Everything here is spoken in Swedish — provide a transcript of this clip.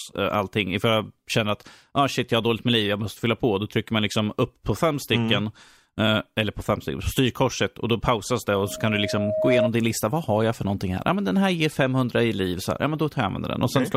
uh, allting. Ifall jag känner att ah, shit, jag har dåligt med liv, jag måste fylla på. Då trycker man liksom upp på fem stycken. Mm. Eh, eller på framsidan, styrkorset och då pausas det och så kan du liksom gå igenom din lista. Vad har jag för någonting här? Ja, men den här ger 500 i liv, så här. ja men då tar jag använder den och sen mm. slår